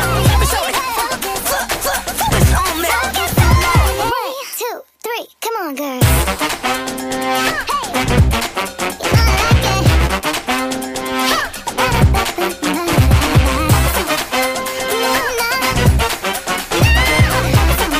longer.